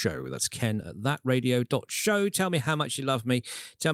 That's ken at thatradio.show. Tell me how much you love me, tell me